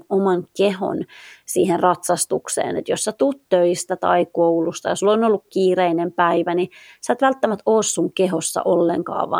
oman kehon siihen ratsastukseen. Että jos sä tuut töistä tai koulusta ja sulla on ollut kiireinen päivä, niin sä et välttämättä oo sun kehossa ollenkaan, vaan